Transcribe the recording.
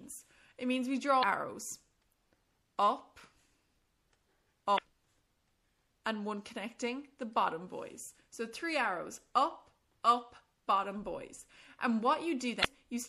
means. It means we draw arrows up, and one connecting the bottom boys. So three arrows up, up, bottom boys. And what you do then is you